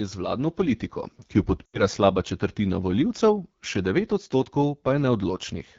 z vladno politiko, ki jo podpira slaba četrtina volivcev, še devet odstotkov pa je neodločnih.